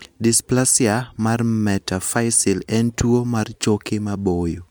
Dysplasia mar metaphyseal en tuwo mar choke maboyo.